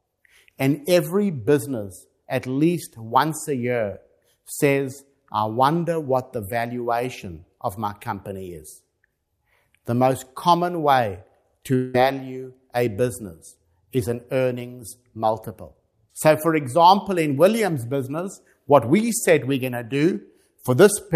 And every business, at least once a year, says, I wonder what the valuation of my company is. The most common way to value a business is an earnings multiple. So, for example, in William's business, what we said we're going to do for this